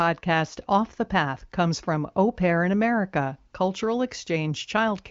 podcast Off the Path comes from Au Pair in America, cultural exchange childcare